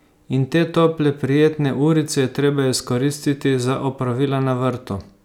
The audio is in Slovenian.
In te tople prijetne urice je treba izkoristiti za opravila na vrtu.